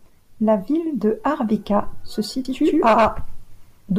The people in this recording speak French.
La ville de Arvika se situe à